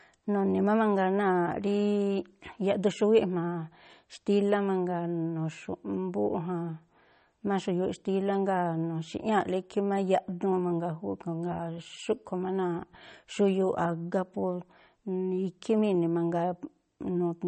Nu̱ni̱ má mangaa náa̱ꞌ rí yaꞌduxíwíꞌ jma̱a xtílá mangaa, nu̱xu̱ꞌmbúꞌ jan má xuyuuꞌ xtílá, jngáa̱ nu̱xi̱ꞌñáa̱ꞌla ikhí má yaꞌduun mangaa. Jngáa̱ xúꞌkhui̱ má náa̱ xuyuuꞌ a̱ga po ikhí má ini̱ mangaa, nu̱ni̱